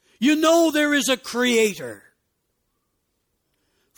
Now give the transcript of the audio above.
You know there is a creator.